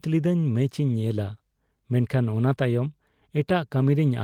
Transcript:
ᱞᱤᱫᱟᱹᱧ ᱢᱮᱪᱤᱧ ᱧᱮᱞᱼᱟ ᱢᱮᱱᱠᱷᱟᱱ ᱚᱱᱟ ᱛᱟᱭᱚᱢ ᱮᱴᱟᱜ ᱠᱟᱹᱢᱤᱨᱮᱧ